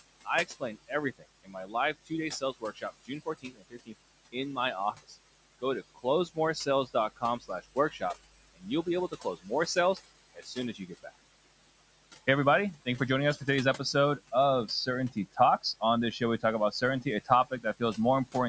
I explain everything in my live two day sales workshop, June 14th and 15th, in my office. Go to closemoresales.com slash workshop and you'll be able to close more sales as soon as you get back. Hey, everybody. Thank you for joining us for today's episode of Certainty Talks. On this show, we talk about certainty, a topic that feels more important